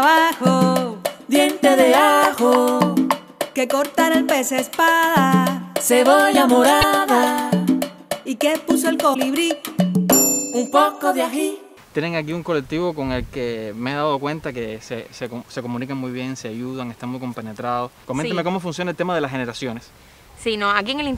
escarabajo diente de ajo, que cortar el pez espada, cebolla morada, y que puso el colibrí, un poco de ají. Tienen aquí un colectivo con el que me he dado cuenta que se, se, comunican muy bien, se ayudan, están muy compenetrados. Coménteme cómo funciona el tema de las generaciones. Sí, no, aquí en el